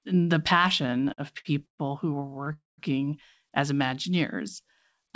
the passion of people who were working as Imagineers.